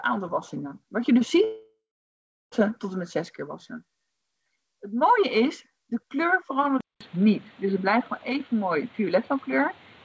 aantal wassingen. Wat je dus ziet wassen tot en met zes keer wassen. Het mooie is, de kleur verandert dus niet. Dus het blijft gewoon even mooi violet van kleur. Hij blijft